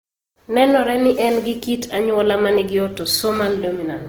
Nenore ni en gi kit anyuola manigi autosomal dominant.